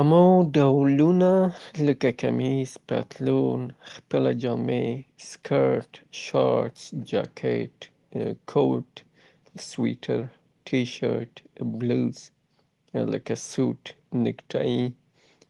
جامو کې مختلفې جامې شاملیږي او هغه کولتوری جامې دي چې د هر چا خپل خپل دي او په مختلفو ډولو ګنډل کیږي لکه کمیس، پطلون، شیرت شو، ټي شیرت شو،